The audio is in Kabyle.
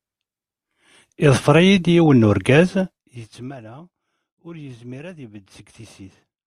Iḍfer-iyi-d yiwen urgaz, yettmala, ur yezmir ara ad ibedd seg tissit.